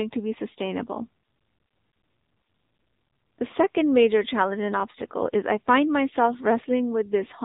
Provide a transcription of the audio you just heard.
to be sustainable. The second major challenge and obstacle is I find myself wrestling with this